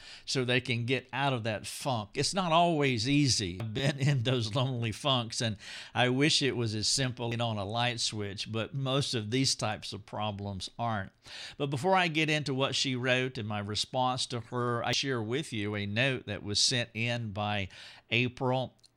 so they can get out of that funk. It's not always easy. I've been in those lonely funks and I wish it was as simple on a light switch, but most of these types of problems aren't. But before I get into what she wrote and my response to her, I share with you a note that was sent in by April